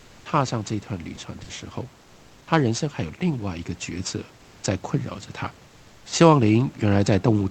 踏上这段旅程的时候，他人生还有另外一个抉择在困扰着他。希望林原来在动物大